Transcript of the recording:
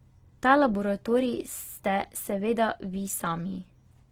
Ta laboratorij ste seveda vi sami.